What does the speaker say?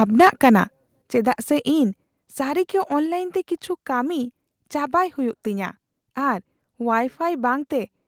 ᱵᱷᱟᱵᱱᱟᱜ ᱠᱟᱱᱟ ᱪᱮᱫᱟᱜ ᱥᱮ ᱤᱧ ᱥᱟᱨᱤᱜᱮ ᱚᱱᱞᱟᱭᱤᱱᱛᱮ ᱠᱤᱪᱷᱩ ᱠᱟᱹᱢᱤ ᱪᱟᱵᱟᱭ ᱦᱩᱭᱩᱜ ᱛᱤᱧᱟᱹ, ᱟᱨ ᱳᱣᱟᱭᱯᱷᱟᱭ ᱵᱟᱝᱛᱮ